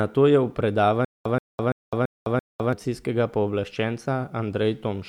Na to je v predavanju informacijskega pooblaščenca Andrej